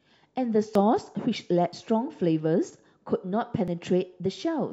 and the sauce which lacked strong flavours could not penetrate the shells